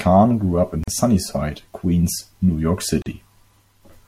Caan grew up in Sunnyside, Queens, New York City.